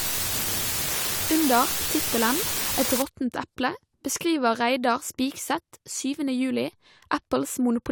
Under tittelen «Et råttent eple» beskriver Reidar Spigseth 7. juli Apples